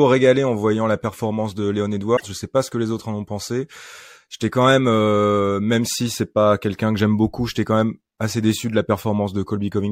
régalé en voyant la performance de Léon Edwards. Je ne sais pas ce que les autres en ont pensé. J'étais quand même, même si c'est pas quelqu'un que j'aime beaucoup, j'étais quand même assez déçu de la performance de Colby Covington.